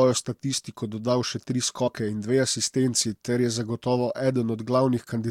svojo statistiko dodal še tri skoke in dve asistenci ter je zagotovo eden od glavnih